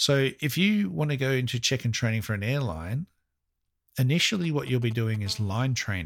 So, if you want to go into check and training for an airline, initially what you'll be doing is line training.